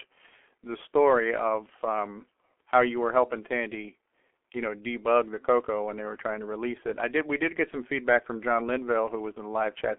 the story of um, how you were helping Tandy, you know, debug the Coco when they were trying to release it. I did. We did get some feedback from John Linville, who was in the live chat